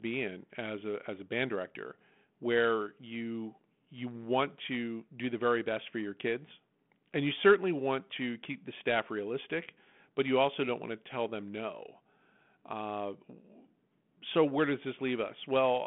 be in as a as a band director, where you you want to do the very best for your kids, and you certainly want to keep the staff realistic, but you also don't want to tell them no. Uh, so where does this leave us? Well,